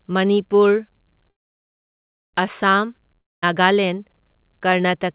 Manipur, Assam, Nagaland, Karnataka,